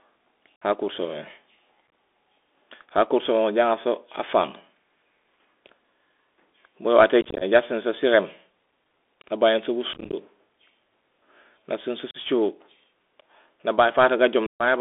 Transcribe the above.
gakursomé. Ha kursomé inja aŋaarso afaang boon éwato écéé najoow aséén so siréém, nabañéén so bu sundo naséén so sicoho. Nabaañ fato gajoom nabaañ